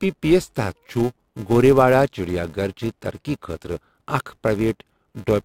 P P یَس تحت چھُ گورے واڑہ چڑیا گھرچہِ ترقی خٲطرٕ اکھ پرائیویٹ ڈویلپر